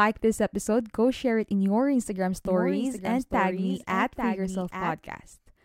like this episode, go share it in your Instagram stories and tag me at Free Yourself Podcast.